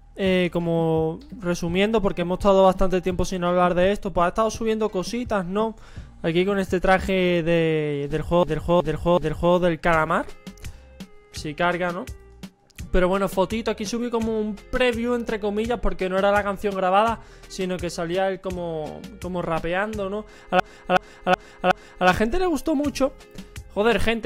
eh, como resumiendo, porque hemos estado bastante tiempo sin hablar de esto, pues ha estado subiendo cositas, ¿no? Aquí con este traje del juego del calamar. Si carga, ¿no? Pero bueno, fotito, aquí subí como un preview, entre comillas, porque no era la canción grabada, sino que salía él como, como rapeando, ¿no? A la gente le gustó mucho. Joder, gente,